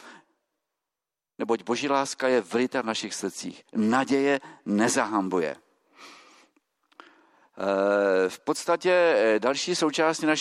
neboť boží láska je vlita v našich srdcích. Naděje nezahambuje. E, v podstatě e, další součástí